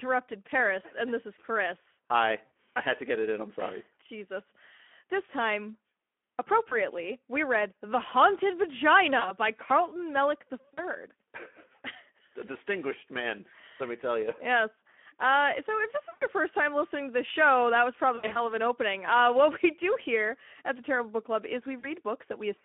interrupted Paris, and this is Chris. Hi. I had to get it in. I'm sorry. Jesus. This time, appropriately, we read The Haunted Vagina by Carlton Mellick III. a distinguished man, let me tell you. Yes. Uh, so, if this is your first time listening to the show, that was probably a hell of an opening. Uh, what we do here at the Terrible Book Club is we read books that we assume